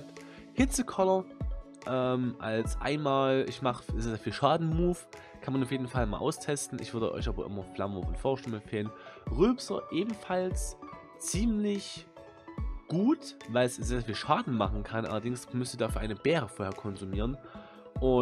Hitzekoller ähm, als einmal, ich mache sehr viel Schaden-Move, kann man auf jeden Fall mal austesten. Ich würde euch aber immer Flammenwurf und Feuersturm empfehlen. Rülpser ebenfalls ziemlich gut, weil es sehr viel Schaden machen kann. Allerdings müsst ihr dafür eine Bäre vorher konsumieren.